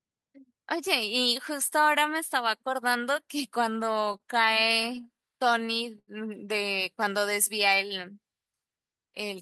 Oye, y justo ahora me estaba acordando que cuando cae Tony de, cuando desvía el, el,